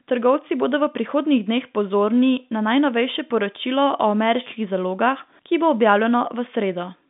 Trgovci bodo v prihodnjih dneh pozorni na najnovejše poročilo o ameriških zalogah, ki bo objavljeno v sredo.